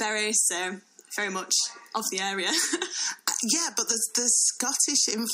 Bury, so very much of the area. yeah, but there's the Scottish